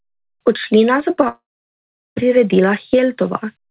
Odšli na zabavo, priredila Hjeltova.